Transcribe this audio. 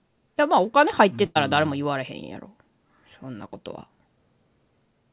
やまあお金入ってたら誰も言われへんやろ、そんなことは